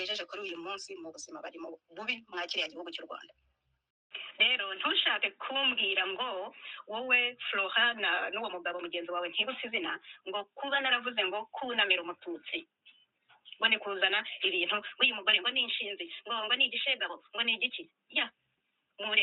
kuri uyu munsi mu buzima barimo bubi mwakiriya gihugu cy'u rwanda rero ntushake kumbwira ngo wowe flora n'uwo mugabo mugenzi wawe ntibutse izina ngo kuba naravuze ngo kunamira umututsi ngo ni kuzana ibintu ngo uyu mugore ngo ni inshinzi ngo ngo ni igishegabo ngo ni igiki ya mureke mbi